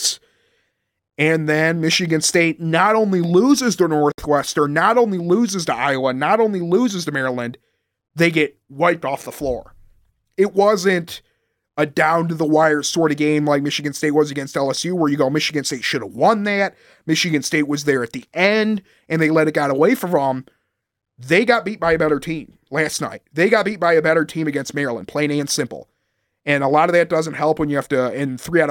And then Michigan State not only loses to Northwestern, not only loses to Iowa, not only loses to Maryland, they get wiped off the floor. It wasn't a down to the wire sort of game like Michigan State was against LSU, where you go, Michigan State should have won that. Michigan State was there at the end and they let it got away from them. They got beat by a better team last night. They got beat by a better team against Maryland, plain and simple. And a lot of that doesn't help when you have to, in three out